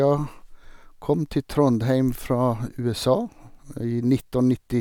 Jeg kom til Trondheim fra USA i nitten nitti